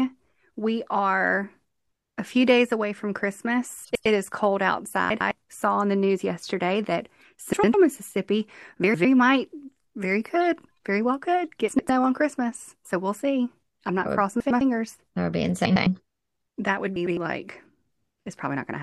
We are a few days away from Christmas. It is cold outside. Saw on the news yesterday that central Mississippi very might, very could, very well could get snow on Christmas. So we'll see. I'm not would, crossing my fingers. That would be insane. That would be like, it's probably not going to